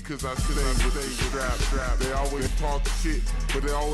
because I stay with the strap. They always talk shit, but they always